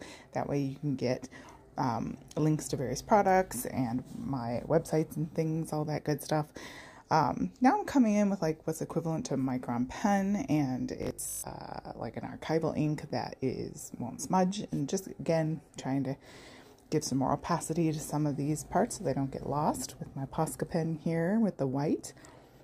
That way, you can get um, links to various products and my websites and things, all that good stuff. Um, now I'm coming in with like what's equivalent to micron pen, and it's uh, like an archival ink that is won't smudge, and just again trying to give some more opacity to some of these parts so they don't get lost with my Posca pen here with the white,